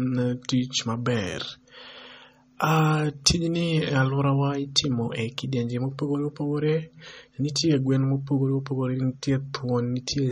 tich maber. Tijni e alworawa itimo e kidienje mopogore opogore nitie gwen mopogore opogore ntie thuon ntie